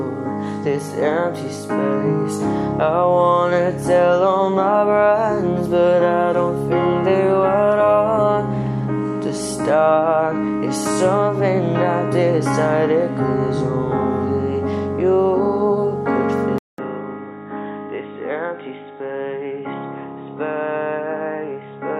this empty space. I wanna tell all my friends, but I don't think they would on to star It's something i decided, cause only you could fill this empty space, space,